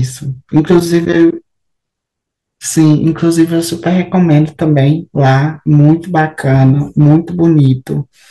isso. Inclusive, eu- sim, inclusive eu super recomendo também lá, muito bacana, muito bonito,